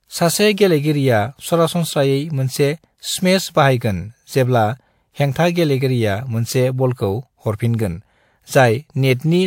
सासे गेलेगिरिया सरासनस्रायै मोनसे स्मेश बाहायगोन जेब्ला हेंथा गेलेगिरिया मोनसे बलखौ हरफिनगोन जाय नेटनि